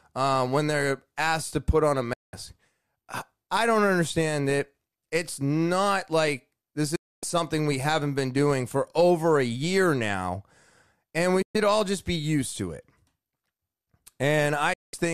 uh, when they're asked to put on a mask. I don't understand it. It's not like this something we haven't been doing for over a year now. And we should all just be used to it. And I think